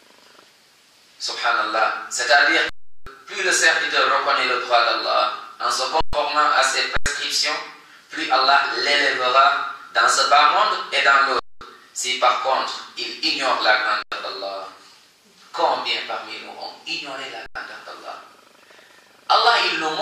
subhanallah, c'est-à-dire plus le serviteur reconnaît le droit d'Allah en se conformant à ses prescriptions, plus Allah l'élèvera dans ce bas monde et dans l'autre. Si par contre il ignore la grandeur d'Allah, combien parmi nous ont ignoré la grandeur d'Allah Allah, il nous